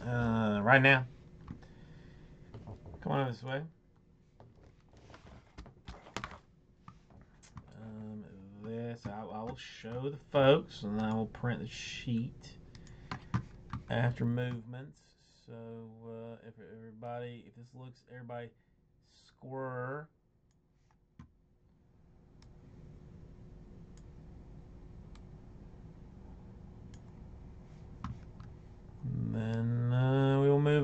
uh, right now. Come on this way. Um, this I, I will show the folks, and I will print the sheet after movements. So uh, if everybody, if this looks everybody square then uh, eh, we will move